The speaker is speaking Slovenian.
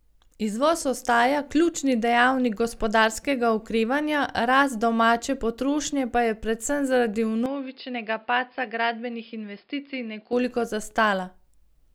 Izvoz ostaja ključni dejavnik gospodarskega okrevanja, rast domače potrošnje pa je predvsem zaradi vnovičnega padca gradbenih investicij nekoliko zastala.